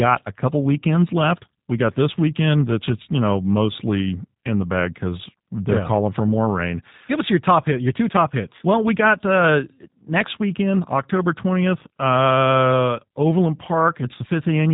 got a couple weekends left. We got this weekend that's just you know mostly in the bag because they're yeah. calling for more rain. Give us your top hit, your two top hits. Well, we got uh, next weekend, October 20th, uh, Overland Park. It's the fifth annual